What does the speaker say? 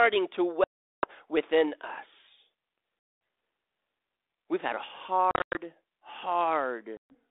to well within us. We've had a hard, hard